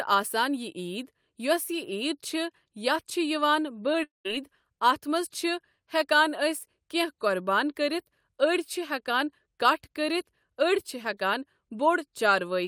آسان یہِ عیٖد یۄس یہِ عیٖد چھِ یَتھ چھِ یِوان بٕڈ عیٖد اَتھ منٛز چھِ ہٮ۪کان أسۍ کینٛہہ قۄربان کٔرِتھ أڑۍ چھِ ہٮ۪کان کَٹھ کٔرِتھ أڑۍ چھِ ہٮ۪کان بوٚڈ چاروٲے